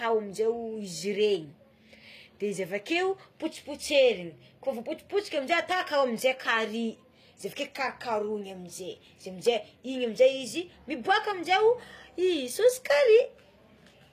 aka amizay izy regny, de izy avakeo potsipotseriny kô voapotsipotsika amizay ata akao amizay carry izy avike karokaroina amizay igny amizay izy miboaka amizay i saosy carry.